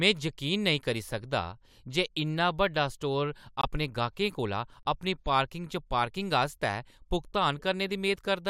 में जकीन नेईं करी सकदा जे इन्ना बड्डा स्टोर अपने गाह्कें कोला अपनी पार्किंग च पार्किंग आस्तै भुगतान करने दी मेद करदा